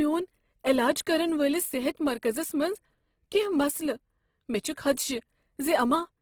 میون علاج كرن وٲلِس صحت مركزس منز كیٚنہہ مسلہ ۔ مے٘ چھ خدشہِ زِ اما